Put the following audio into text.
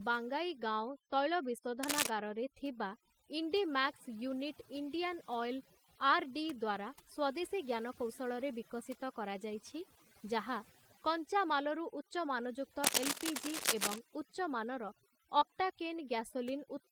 ବଙ୍ଗାଇଗାଓଁ ତୈଳ ବିଶୋଧନାଗାରରେ ଥିବା Indmax unit Indian oil R D ଦ୍ୱାରା ସ୍ୱଦେଶୀ ଜ୍ଞାନକୌଶଳରେ ବିକଶିତ କରାଯାଇଛି ଯାହା କଞ୍ଚାମାଲରୁ ଉଚ୍ଚ ମାନଯୁକ୍ତ ଏଲ୍ ପି ଜି ଏବଂ ଉଚ୍ଚ ମାନର ଅକ୍ଟାକେନ ଗ୍ୟାସୋଲିନ